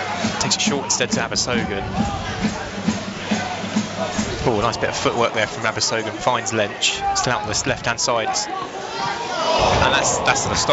takes it short instead to Abisogun. Oh, nice bit of footwork there from Abisogun. Finds Lynch. Still out on this left-hand side. It's that's that's an